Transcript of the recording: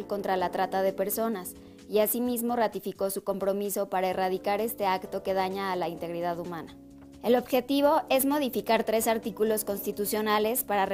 contra la trata de personas y asimismo ratificó su compromiso para erradicar este acto que daña a la integridad humana. El objetivo es modificar tres artículos constitucionales para